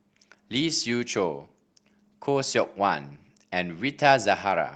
Lee Siew Choh Khoo Seok Wan and Rita Zahara